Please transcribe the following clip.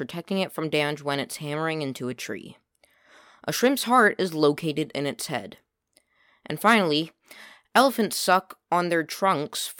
protecting it from damage when it's hammering into a tree. A shrimp's heart is located in its head. And finally, elephants suck on their trunks for